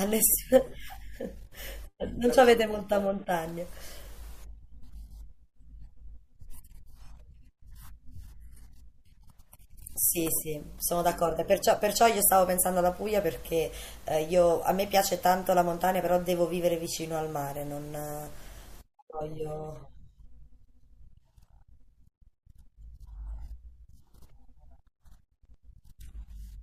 nessuno. Non ci avete molta montagna. Sì, sì, sono d'accordo. Perciò, perciò io stavo pensando alla Puglia perché eh, io, a me piace tanto la montagna, però devo vivere vicino al mare, non eh, voglio...